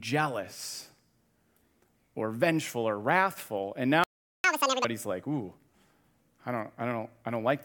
jealous, or vengeful, or wrathful, and now all of a sudden everybody's like, ooh, I don't, I don't, I don't like